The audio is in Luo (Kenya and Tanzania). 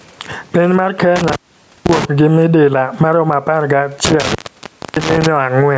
Piny mar kenya gi midila maromo apar gachiel, nyinyo ang'wen.